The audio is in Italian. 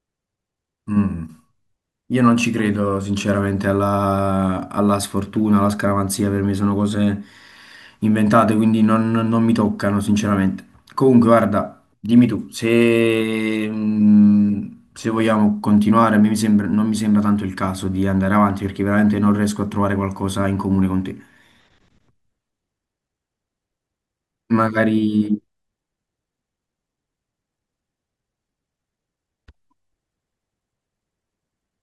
mm, io non ci credo sinceramente alla, alla sfortuna, alla scaramanzia, per me sono cose inventate, quindi non, non mi toccano sinceramente. Comunque, guarda, dimmi tu, se, mm, se vogliamo continuare, a me mi sembra- non mi sembra tanto il caso di andare avanti perché veramente non riesco a trovare qualcosa in comune con te. Magari,